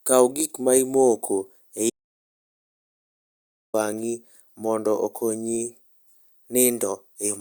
Kaw gik ma imoko e wang'i mondo okonyi nindo e yo